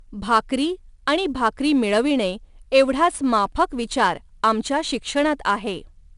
भाकरी आणि भाकरी मिळविणे एवढाच माफक विचार आमच्या शिक्षणात आहे.